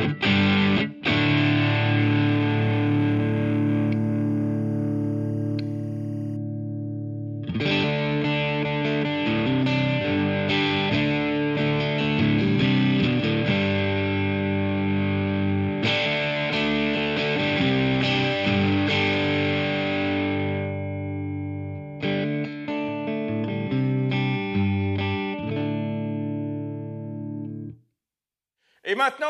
Et maintenant,